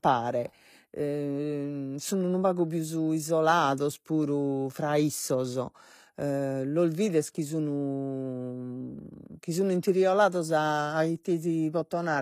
umpare sun unu pagu pius isolados, puru fra issos, e los bides chi sun chi sun intiriolados a ite ti poto narrer,